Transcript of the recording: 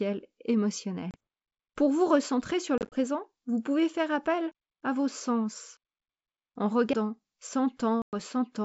émotionnel. Pour vous recentrer sur le présent, vous pouvez faire appel à vos sens. En regardant, sentant, ressentant,